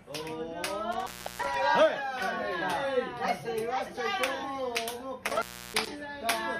おーしゃわしゃわしゃ今日も